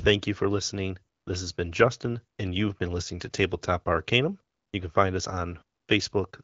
thank you for listening. This has been Justin, and you've been listening to Tabletop Arcanum. You can find us on Facebook,